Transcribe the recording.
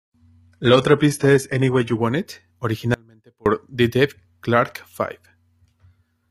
La otra pista es "Anyway You Want It", originalmente por The Dave Clark Five.